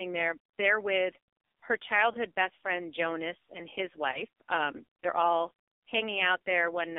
there. They're with her childhood best friend, Jonas, and his wife. Um, they're all hanging out there one